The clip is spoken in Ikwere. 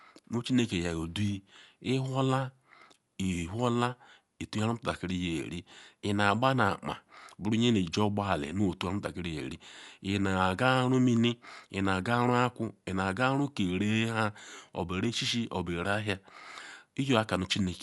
nu chineke yodu iwhoree iwhora ituya nhe omutakiri yeri inagbana akpa buru nye neji ogbo eli notun nhe omutakiri yeri inaga aru mini ina aga aru aku ina aga aru ke orerenhan obu ore isisi obu ore ahia iyekanu ehineke